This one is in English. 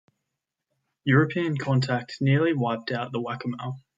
European contact nearly wiped out the Waccamaw.